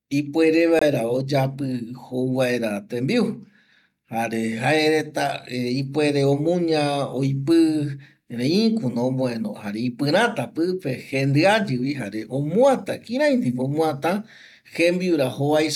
ipuere vaera oyapƚ jouvaera tembiu jare jaereta ipuere omuña oipƚ erei iküno omoeno jare ipƚräta pƚpe jare jendƚayƚvi jare omuata kirai ndipo omuata jeimbiura jovaiso